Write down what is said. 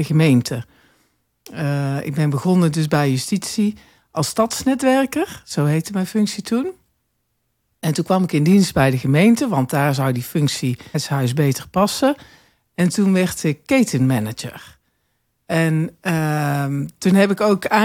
gemeente. Eh, ik ben begonnen dus bij justitie als stadsnetwerker, zo heette mijn functie toen. En toen kwam ik in dienst bij de gemeente, want daar zou die functie Veiligheidshuis beter passen. En toen werd ik ketenmanager. En ehm, toen heb ik ook